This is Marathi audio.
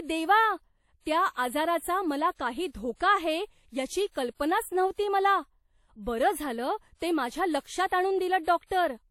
देवा! त्या आजाराचा मला काही धोका आहे याची कल्पनाच नव्हती मला. बरं झालं ते माझ्या लक्षात आणून दिलंत, डॉक्टर.